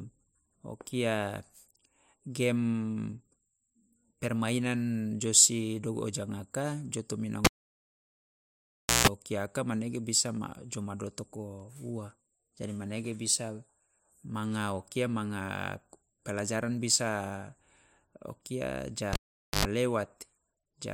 kia gem permainan jo sidogo ja ngaka jo to mina jo kia ka manege bisa ma jo ma dotoko ua, jadi manege bisa manga o kia manga pelajaran bisa o kia ja- lewati ja